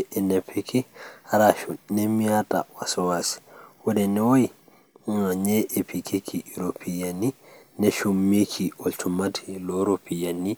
ewueji nepiki, arashu nimiata wasiwasi. ore ene wuei naa ninye epikieki iropiyini nishumieki olchumati loo ropiyiani